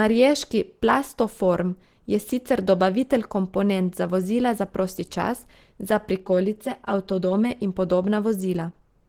Šmarješki Plastoform je sicer dobavitelj komponent za vozila za prosti čas, za prikolice, avtodome in podobna vozila.